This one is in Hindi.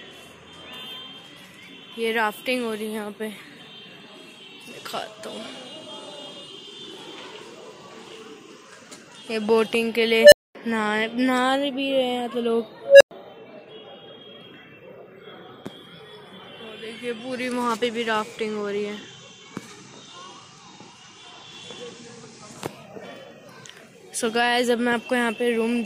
ये राफ्टिंग हो रही है यहाँ पे दिखाता हूँ ये बोटिंग के लिए नहा नहा भी रहे हैं तो लोग देखिए पूरी वहाँ पे भी राफ्टिंग हो रही है सो so गाइस अब मैं आपको यहाँ पे रूम